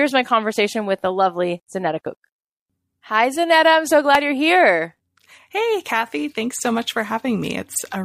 here's my conversation with the lovely Zanetta Kok. Hi, Zanetta. I'm so glad you're here. Hey, Cathy. Thanks so much for having me. It's a